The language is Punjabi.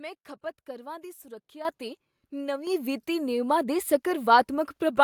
ਮੈਂ ਖ਼ਪਤਕਰਵਾਂ ਦੀ ਸੁਰੱਖਿਆ 'ਤੇ ਨਵੇਂ ਵਿੱਤੀ ਨਿਯਮਾਂ ਦੇ ਸਕਰਵਾਤਮਕ ਪ੍ਰਭਾਵ